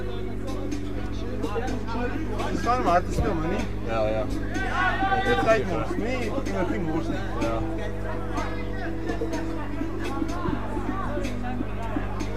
Het is gewoon hard te filmen, niet? Ja, ja. ja dit lijkt me Nee, ik ben prima worst niet. Ja.